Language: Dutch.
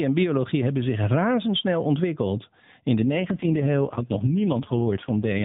en biologie hebben zich razendsnel ontwikkeld. In de 19e eeuw had nog niemand gehoord van